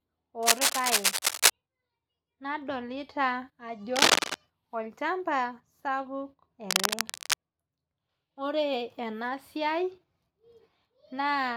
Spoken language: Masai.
oorpaek. nadolita ajo olchampa sapuk ele. ore ena siai naa